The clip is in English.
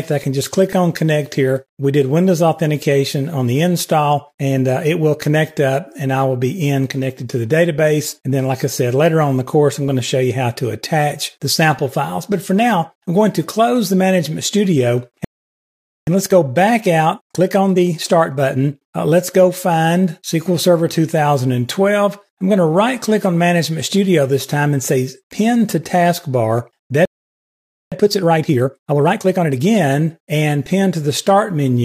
I can just click on connect here. We did Windows authentication on the install and uh, it will connect up and I will be in connected to the database. And then, like I said, later on in the course, I'm going to show you how to attach the sample files. But for now, I'm going to close the Management Studio and let's go back out, click on the start button. Uh, let's go find SQL Server 2012. I'm going to right click on Management Studio this time and say Pin to Taskbar. That puts it right here. I will right click on it again and pin to the Start menu.